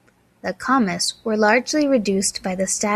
The Kammas were largely reduced by the status